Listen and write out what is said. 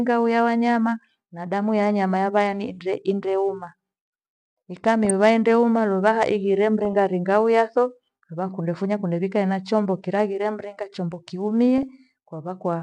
uya wa nyama na damu ya nyama yavayani inde- inde uma ikami waende uma luvaha ighire mringa ringa huyathoo rua kundefunya kunika ena chombo. Kira kila aghire mringa chombo kiumie kwavakwa